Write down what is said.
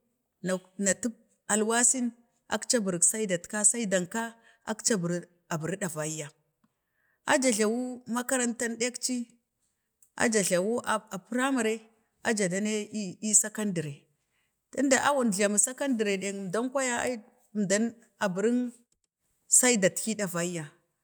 nak, naktu alwasin akci burəng saidangka, saidangka, akci buri ɗavanya, a ja jlawu makarantan ɗakci a ja glawu a firamre, a ja da nec ii sakandare, tun da a wun glamu sakandare ɗeng əmdan kwaya ii əmdan a bureng saidat ki ɗavayya,